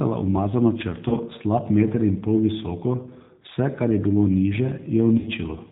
umazano črto slab meter in pol visoko, vse, kar je bilo niže, je uničilo.